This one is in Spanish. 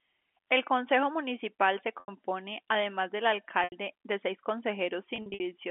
El consejo municipal se compone, además del alcalde, de seis consejeros sin división